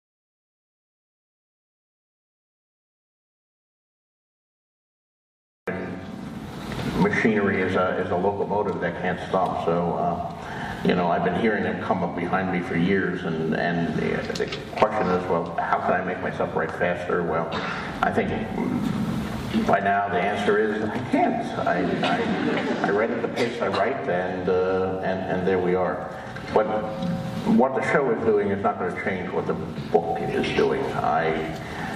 production machinery is a, is a locomotive that can't stop, so... Uh, you know, I've been hearing them come up behind me for years, and, and the, the question is, well, how can I make myself write faster? Well, I think by now the answer is I can't. I, I, I write at the pace I write, and, uh, and, and there we are. But what the show is doing is not going to change what the book is doing. I,